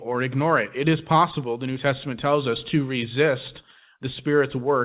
or ignore it. It is possible, the New Testament tells us, to resist the Spirit's work